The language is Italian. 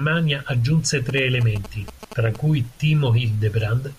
Germania aggiunse tre elementi tra cui Timo Hildebrand,